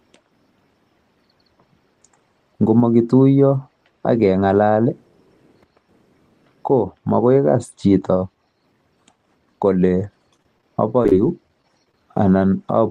ngomakituiyo akeng'alal ko makoi kas chito kole apo yu anan